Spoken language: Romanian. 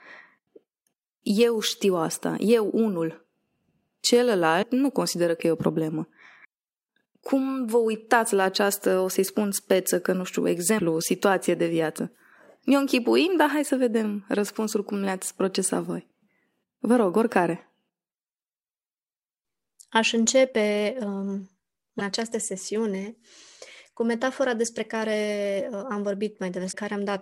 eu știu asta, eu unul. Celălalt nu consideră că e o problemă cum vă uitați la această, o să-i spun speță, că nu știu, exemplu, situație de viață? Ne închipuim, dar hai să vedem răspunsul cum le-ați procesat voi. Vă rog, oricare. Aș începe um, în această sesiune cu metafora despre care uh, am vorbit mai devreme care am dat-o